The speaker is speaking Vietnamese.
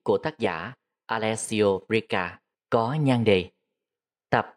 của tác giả Alessio Brica có nhan đề Tập